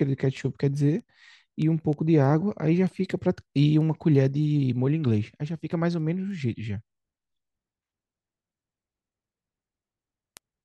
de ketchup, quer dizer, e um pouco de água, aí já fica pra... e uma colher de molho inglês. Aí já fica mais ou menos do jeito já.